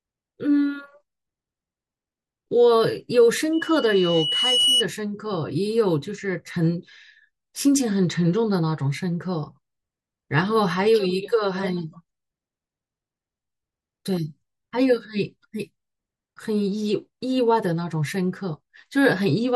嗯，我有深刻的，有开心的深刻，也有就是沉，心情很沉重的那种深刻。然后还有就一比个如很呢对，还有很很很意意外的那种深刻，就是很意